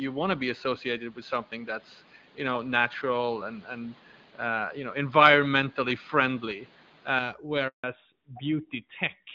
you want to be associated with something that's you know natural and and uh, you know environmentally friendly. Uh, whereas beauty tech,